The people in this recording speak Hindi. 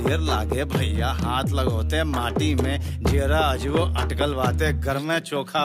हरियर लागे भैया हाथ लगोते माटी में जेरा अजवो अटकल बाते घर में चोखा